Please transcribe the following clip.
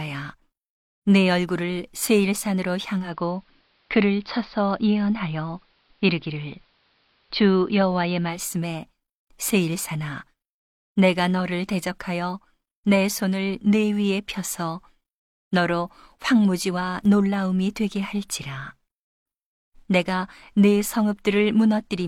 인자야 내 얼굴을 세일산으로 향하고 그를 쳐서 예언하여 이르기를 주 여호와의 말씀에 세일산아 내가 너를 대적하여 내 손을 내 위에 펴서 너로 황무지와 놀라움이 되게 할지라 내가 네 성읍들을 무너뜨리며